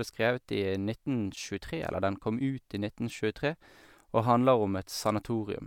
ble skrevet i nitten tjuetre eller Den kom ut i nitten tjuetre, og handler om et sanatorium.